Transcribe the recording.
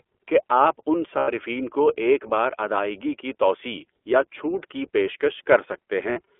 کہ آپ ان صارفین کو ایک بار ادائیگی کی توسیع یا چھوٹ کی پیشکش کر سکتے ہیں